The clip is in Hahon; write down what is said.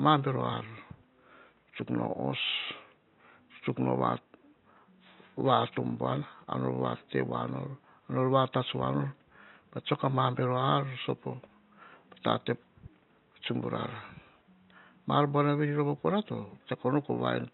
mam bero ar tsuk no os, tsutsuk no va ar-va ar tombuana, ar nor buar te voa nor, nor vo ar tasua nor, ta tso kama bero ar, sopo patate pe tsumbu rara. Ma-ar buar veri rova kora to tsiako nor kovae-en